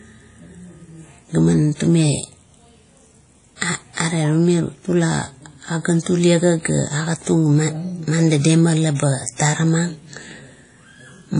gaman tume are tula agantulia gan, agat tung man dedema laba taramang.